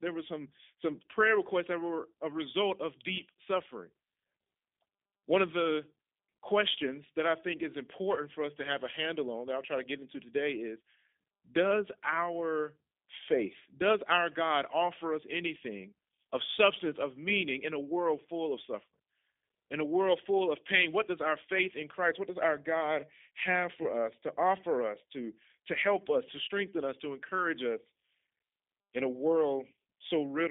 there was some some prayer requests that were a result of deep suffering. One of the questions that I think is important for us to have a handle on that I'll try to get into today is does our faith, does our God offer us anything of substance, of meaning in a world full of suffering? In a world full of pain, what does our faith in Christ, what does our God have for us, to offer us, to, to help us, to strengthen us, to encourage us in a world so riddled